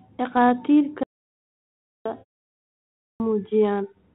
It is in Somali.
Dakatirtaa uumujiyan.